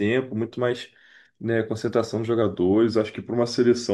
tempo, muito mais, né, concentração dos jogadores. Acho que para uma seleção